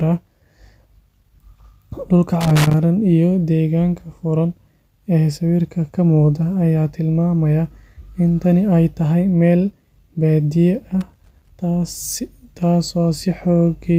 ah. Dhulka cagaaran iyo deegaanka furan ee sawirka ka muuqda ayaa tilmaamaya in tani ay tahay meel baadiye ah, taasoo